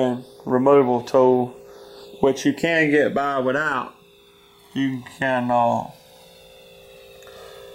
removal tool, which you can get by without. You can uh,